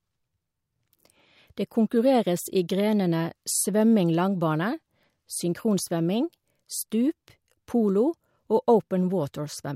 Det konkurreres i grenene svømming langbane, synkronsvømming, stup, polo og open water-svømming.